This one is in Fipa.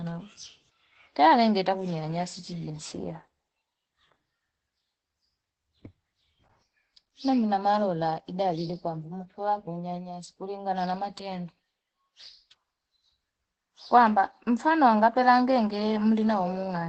nao talenge te kunyanyasa chi jinsia, namna alola idai kwamba mtu nekunyanyasa kulingana na matendo kwamba mfano anagpela ngenge mlinaumung'anda